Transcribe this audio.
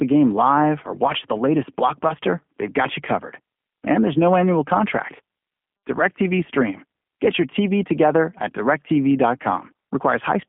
the game live or watch the latest blockbuster, they've got you covered. And there's no annual contract. DirecTV Stream. Get your TV together at directv.com. Requires high-speed